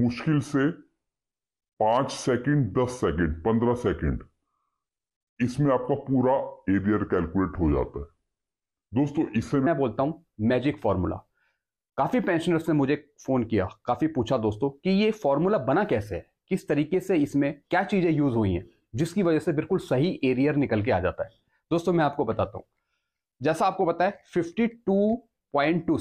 मुश्किल से पांच सेकंड दस सेकंड पंद्रह सेकंड इसमें आपका पूरा एरियर कैलकुलेट हो जाता है दोस्तों इसे मैं बोलता हूं मैजिक फॉर्मूला काफ़ी पेंशनर्स ने मुझे फ़ोन किया काफ़ी पूछा दोस्तों कि ये फॉर्मूला बना कैसे है किस तरीके से इसमें क्या चीज़ें यूज़ हुई हैं जिसकी वजह से बिल्कुल सही एरियर निकल के आ जाता है दोस्तों मैं आपको बताता हूं जैसा आपको पता है 52.26